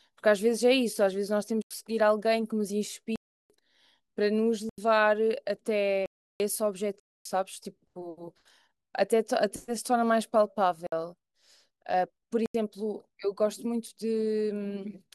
Porque às vezes é isso, às vezes nós temos que seguir alguém que nos inspire para nos levar até esse objetivo, sabes? Tipo, até, to- até se torna mais palpável. Uh, por exemplo, eu gosto muito de. hum,